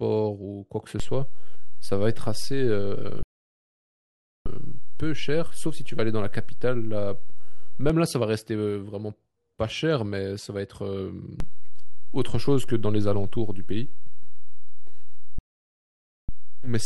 transports ou quoi que ce soit. Ça va être assez euh, peu cher, sauf si tu vas aller dans la capitale. Là. Même là, ça va rester euh, vraiment pas cher, mais ça va être euh, autre chose que dans les alentours du pays. Mais c'est euh, un pays qui est entre la, la Roumanie